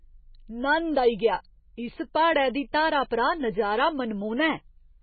नंद आई गेआ! इस प्हाड़ै दी धारा परा नजारा मनमोह्ना ऐ!